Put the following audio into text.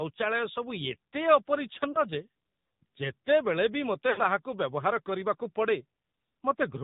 ଶୌଚାଳୟସବୁ ଏତେ ଅପରିଚ୍ଛନ୍ନ ଯେ ଯେତେବେଳେ ବି ମୋତେ ତାହାକୁ ବ୍ୟବହାର କରିବାକୁ ପଡ଼େ, ମୋତେ